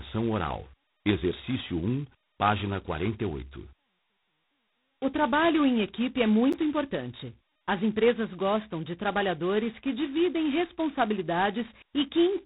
oral. Exercício 1, página 48. O trabalho em equipe é muito importante. As empresas gostam de trabalhadores que dividem responsabilidades e que